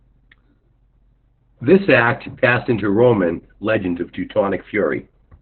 This act passed into Roman legends of Teutonic fury.